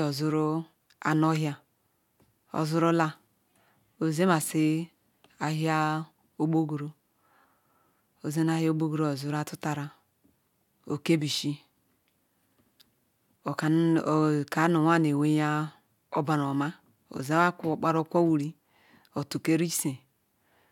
zru nu ohia ozurela oze masi ehia ogbogero ozene chia oghgero ozarie atidara oke bisi oka nu awiga ni lerehair obara oma ozi akwu okparu okwukwo wwi otukere ise